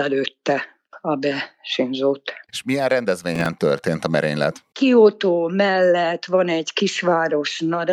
lelőtte Abe Shinzót. És milyen rendezvényen történt a merénylet? Kyoto mellett van egy kisváros Nara,